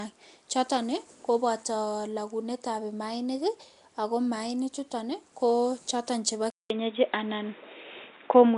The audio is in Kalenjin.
choton kobolo logunetab maainik ii ako maainichuton ii ko choton chebo kienyeji anan komuche